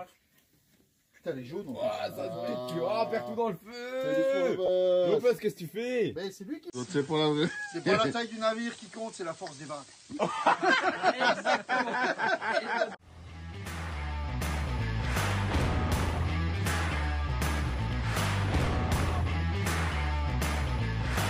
marche. Putain, les jaunes. Ah, ça se pique, tu vois, perds tout dans le feu. Lopez, euh, qu'est-ce que tu fais Mais ben, c'est lui qui. C'est pas, la... c'est pas la taille du navire qui compte, c'est la force des vagues.